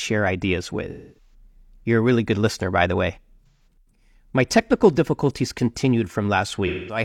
share ideas with. You're a really good listener, by the way. My technical difficulties continued from last week,